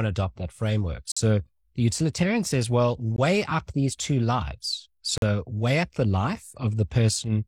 to adopt that framework. So the utilitarian says, well, weigh up these two lives. So weigh up the life of the person